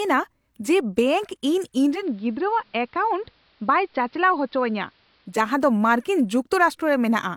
ᱡᱮ ᱵᱮᱝᱠ ᱤᱧ ᱤᱧᱨᱮᱱ ᱜᱤᱫᱽᱨᱟᱹᱣᱟᱜ ᱮᱹᱠᱟᱣᱩᱱᱴ ᱵᱟᱭ ᱪᱟᱪᱟᱞᱟᱣ ᱦᱚᱪᱚ ᱟᱹᱧᱟᱹ ᱡᱟᱦᱟᱸ ᱫᱚ ᱢᱟᱨᱠᱤᱱ ᱡᱩᱠᱛᱚ ᱨᱟᱥᱴᱨᱚ ᱨᱮ ᱢᱮᱱᱟᱜᱼᱟ ᱾